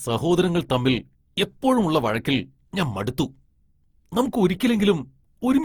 സഹോദരങ്ങൾ തമ്മിൽ എപ്പോഴും ഉള്ള വഴക്കിൽ ഞാൻ മടുത്തു. നമുക്ക് ഒരിക്കലെങ്കിലും ഒരുമിച്ച്